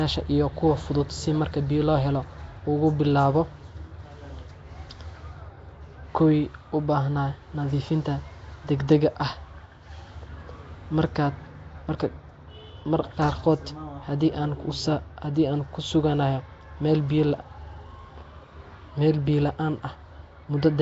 iyo kuwa fudud si marka biyo la helo aan ugu bilaabo kuwii u baahnaa nadiifinta degdegga ah mudo dher.